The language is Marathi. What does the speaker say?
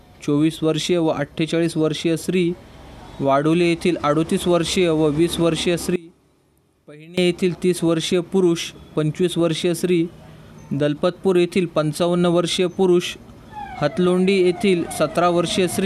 चोवीस वर्षीय व अठ्ठेचाळीस वर्षीय स्त्री वाडोली येथील अडोतीस वर्षीय व वीस वर्षीय स्त्री पहिणे येथील तीस वर्षीय पुरुष पंचवीस वर्षीय स्त्री दलपतपूर येथील पंचावन्न वर्षीय पुरुष हतलोंडी येथील सतरा वर्षीय स्त्री